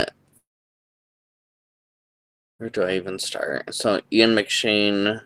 do I even start? So Ian McShane